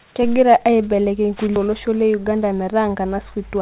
Kegirai aibelekeny kulie losho Uganda metaa nkanas kutuak